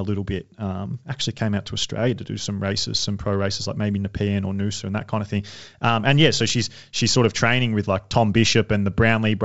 little bit. Um, actually came out to Australia to do some races, some pro races like maybe Nepean or Noosa and that kind of thing. Um, and yeah, so she's she's sort of training with like Tom Bishop and the Brownlee